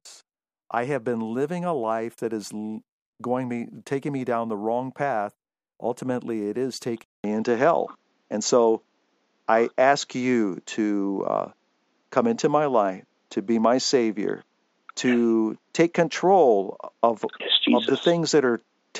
I have been living a life that is going me taking me down the wrong path. Ultimately, it is taking me into hell. And so, I ask you to uh, come into my life, to be my Savior, to take control of yes, of the things that are